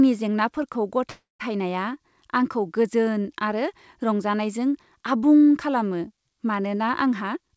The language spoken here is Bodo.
आंनि जेंनाफोरखौ गथायनाया आंखौ गोजोन आरो रंजानायजों आबुं खालामो, मानोना आंहा